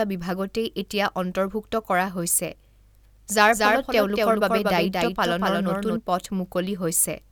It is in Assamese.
বিভাগতেই এতিয়া অন্তৰ্ভুক্ত কৰা হৈছে, যাৰ ফলত তেওঁলোকৰ বাবে দায়িত্ব পালনৰ নতুন পথ মুকলি হৈছে।